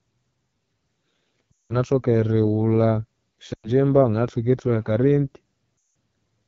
wanginathoka erighulha esyanjimba, wanginathoka erithuha aka rent,